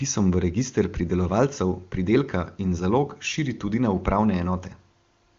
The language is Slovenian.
vpisom v register pridelovalcev, pridelka in zalog širi tudi na upravne enote.